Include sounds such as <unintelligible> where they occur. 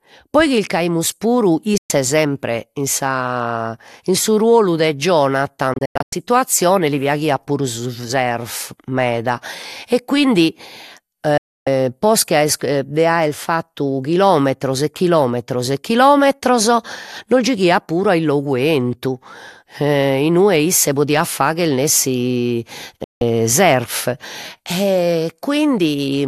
poi chircaimus puru isse sempre in sa in su ruolu de <unintelligible> della situazione li piaghiat puru <hesitation> surf meda e quindi <hesitation> posca 'e <unintelligible> de aer fattu chilometros e chilometros e chilometros nos giughiat puru a in logu 'e 'entu <hesitation> inue isse podiat fagher nessi <hesitation> surf e quindi